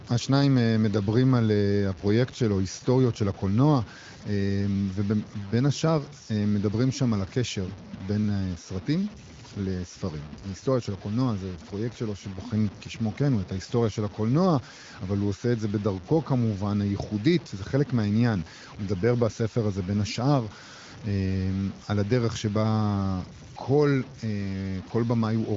כן. השניים אה, מדברים על הפרויקט שלו, היסטוריות של הקולנוע, ובין השאר מדברים שם על הקשר בין סרטים לספרים. ההיסטוריה של הקולנוע זה פרויקט שלו שבוחן כשמו כן הוא את ההיסטוריה של הקולנוע, אבל הוא עושה את זה בדרכו כמובן, הייחודית, זה חלק מהעניין. הוא מדבר בספר הזה בין השאר אה, על הדרך שבה כל, אה, כל במאי הוא